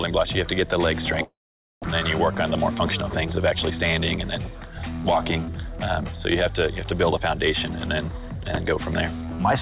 building blocks. You have to get the leg strength and then you work on the more functional things of actually standing and then walking. Um, so you have to you have to build a foundation and then and go from there. My